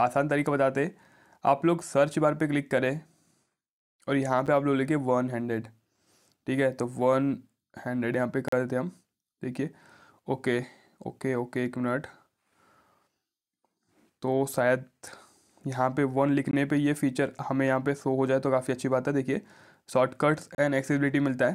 आसान तरीका बताते हैं आप लोग सर्च बार पे क्लिक करें और यहाँ पे आप लोग लिखे वन हंड्रेड ठीक है तो वन हंड्रेड यहाँ पे कर देते हम देखिए ओके ओके ओके एक मिनट तो शायद यहाँ पे वन लिखने पे ये फीचर हमें यहाँ पे शो हो जाए तो काफ़ी अच्छी बात है देखिए शॉर्टकट्स एंड एक्सेसिबिलिटी मिलता है